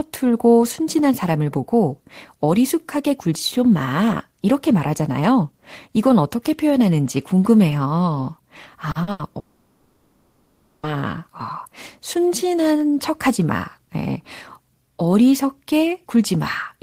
서툴고 순진한 사람을 보고 어리숙하게 굴지 좀 마. 이렇게 말하잖아요. 이건 어떻게 표현하는지 궁금해요. 아, 마. 어, 순진한 척 하지 마. 예. 어리석게 굴지 마.